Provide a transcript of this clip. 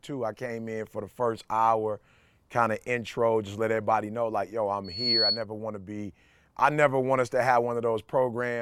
to. I came in for the first hour, kind of intro, just let everybody know, like, yo, I'm here. I never want to be, I never want us to have one of those programs.